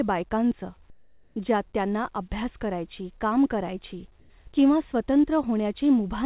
बायकांचं, ज्यात त्यांना अभ्यास करायची, काम करायची किंवा स्वतंत्र होण्याची मुभा